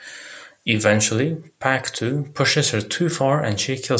Eventually, Pak-to pushes her too far and she kills